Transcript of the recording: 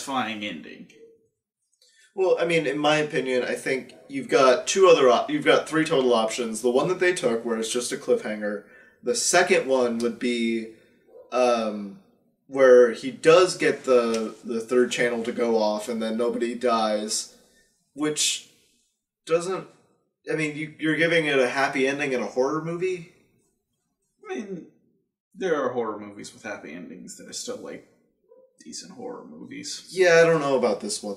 ending. Well, I mean, in my opinion, I think you've got two other op- you've got three total options. The one that they took, where it's just a cliffhanger. The second one would be um, where he does get the the third channel to go off, and then nobody dies, which doesn't. I mean, you, you're giving it a happy ending in a horror movie. I mean, there are horror movies with happy endings that are still like decent horror movies. Yeah, I don't know about this one